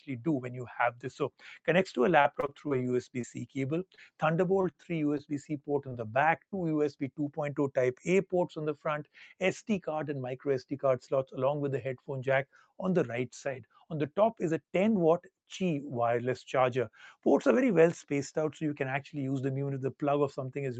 do when you have this. So, connects to a laptop through a USB-C cable, Thunderbolt 3 USB-C port on the back, two USB 2.0 Type A ports on the front, SD card and micro SD card slots along with the headphone jack on the right side. On the top is a 10 watt Qi wireless charger larger. Ports are very well spaced out, so you can actually use them even if the plug of something is